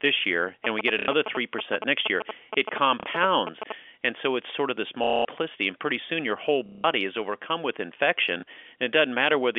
this year and we get another 3% next year, it compounds. And so it's sort of this multiplicity. And pretty soon your whole body is overcome with infection. And it doesn't matter where the